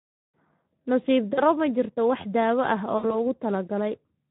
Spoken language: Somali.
Nasiib darro, ma jirto wax daawo ah oo loogu talagalay dysplasiaka fiiqan.